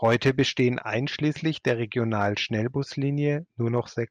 Heute bestehen einschließlich der Regional-Schnellbuslinie nur noch sechs